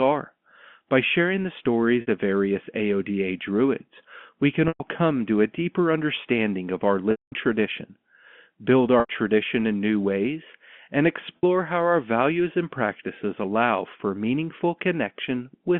are. By sharing the stories of various AODA druids, we can come to a deeper understanding of our living tradition, build our tradition in new ways, and explore how our values and practices allow for meaningful connection with